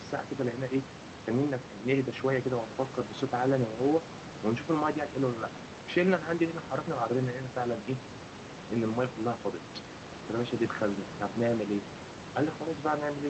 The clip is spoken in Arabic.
ساعه كده لقينا ايه استنينا نهدى شويه كده ونفكر بصوت عالي انا وهو ونشوف الميه دي هتقل ولا لا شلنا الهاند دي وحركنا العربيه لقينا فعلا ايه ان المايه كلها فاضت فانا مش هديت خزنه طب نعمل ايه؟ قال لي خلاص بقى نعمل ايه؟